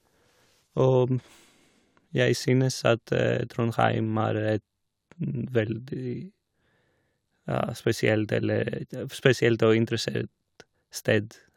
Og jeg synes at Trondheim er et veldig, ja, spesielt eller spesielt og interessert sted